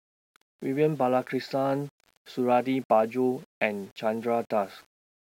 Vivian Balakrishnan Suradi Parjo and Chandra Das